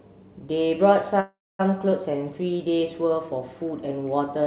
they brought some clothes and three days' worth of food and water